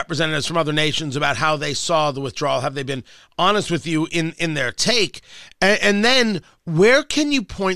representatives from other nations about how they saw the withdrawal? Have they been honest with you in, in their take? A- and then where can you point